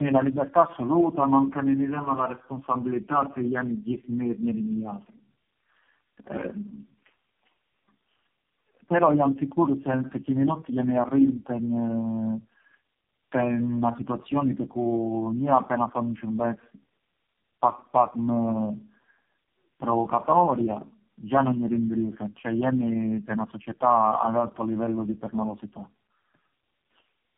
la libertà assoluta ma kemi midhe la responsabilità të jemi gjithë të mirë njeri me jatrin, però jam sicuru te qi minut jam e jarrëjëm te na situazioni te ku një appena thot një shurbes pak pak më provocatoria, gia ndo njeri mbrihet, cioè jemi te na società ad alto livello di permalosità.